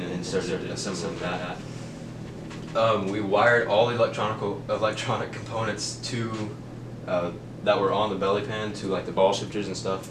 in and started assembling that. Um, we wired all the electronic electronic components to uh, that were on the belly pan to like the ball shifters and stuff